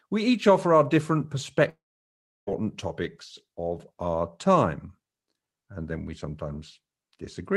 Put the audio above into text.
we each offer our different perspectives important topics of our time. And then we sometimes disagree